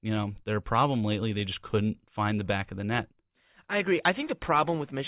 you know their problem lately. They just couldn't find the back of the net. I agree. I think the problem with Michigan